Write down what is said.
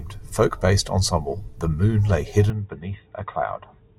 folk-based ensemble, The Moon Lay Hidden Beneath a Cloud.